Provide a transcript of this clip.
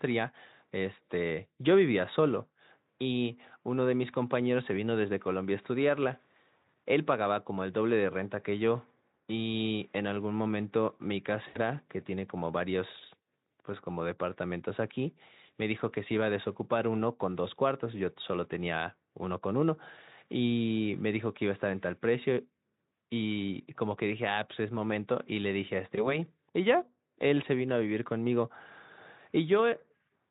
maestría, este, yo vivía solo y uno de mis compañeros se vino desde Colombia a estudiarla. Él pagaba como el doble de renta que yo y en algún momento mi casera, que tiene como varios, pues como departamentos aquí, me dijo que se iba a desocupar uno con dos cuartos, yo solo tenía uno con uno y me dijo que iba a estar en tal precio y como que dije, ah, pues es momento y le dije a este güey y ya, él se vino a vivir conmigo y yo eh,